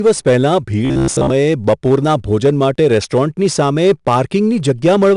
દિવસ પહેલાં ભીડના સમયે બપોરના ભોજન માટે રેસ્ટોરન્ટની સામે પાર્કિંગની જગ્યા